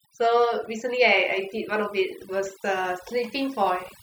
so recently I I did one of it was the sleeping for